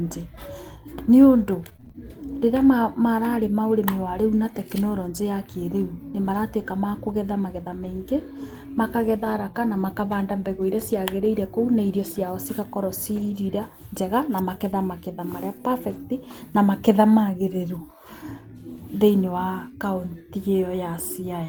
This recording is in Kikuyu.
Nĩ ũndũ rĩrĩa mararĩma ũrĩmi wa rĩu na tekinoronjĩ ya kĩrĩu nĩ maratuĩka makũgetha maketha maingĩ, makagetha kana makabanda mbegũ iria ciagĩrĩirwo kũu na irio ciao cigakorwo ciĩ irio njega na maketha maketha marĩa perfect na maketha magĩrĩru thĩinĩ wa kaũntĩ ĩyo ya Siaya.